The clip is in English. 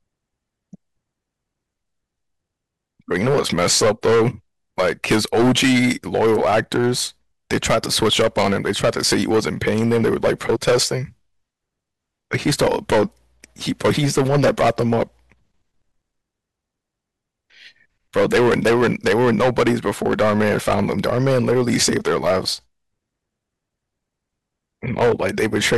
But you know what's messed up though? Like his OG loyal actors, they tried to switch up on him. They tried to say he wasn't paying them. They were like protesting. But he's the bro. He bro. He's the one that brought them up, bro. They were they were they were nobodies before Darman found them. Darman literally saved their lives. No, like they betrayed